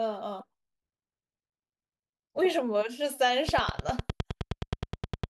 嗯嗯，为什么是三傻呢？